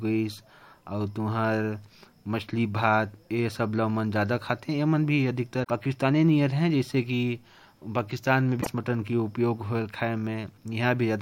हैं। यहां भी लोग ज्यादा मांस खाते हैं और मसालेदार खाना खाना पसंद करते हैं। लेकिन वहां साफ-सफाई की स्थिति ठीक